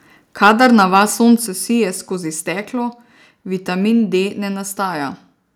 Kadar na vas sonce sije skozi steklo, vitamin D ne nastaja.